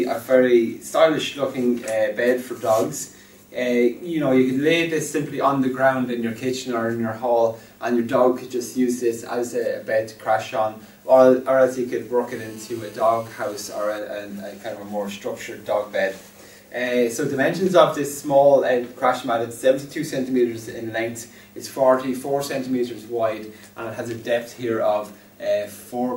a very stylish looking uh, bed for dogs. Uh, you know, you can lay this simply on the ground in your kitchen or in your hall and your dog could just use this as a bed to crash on or, or else you could work it into a dog house or a, a, a kind of a more structured dog bed. Uh, so dimensions of this small uh, crash mat, it's 72 centimeters in length, it's 44 centimeters wide, and it has a depth here of uh,